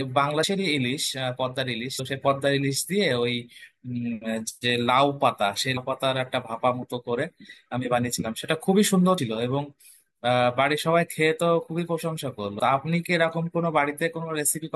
বাংলাদেশেরই ইলিশ আহ, পদ্মার ইলিশ সে পদ্মার ইলিশ দিয়ে ওই উম, আহ, যে লাউ পাতা সেই পাতার একটা ভাপা মতো করে আমি বানিয়েছিলাম সেটা খুবই সুন্দর ছিল এবং আহ, বাড়ির সবাই খেয়ে তো খুবই প্রশংসা করলো তো আপনি কি এরকম কোনো বাড়িতে কোনো রেসিপি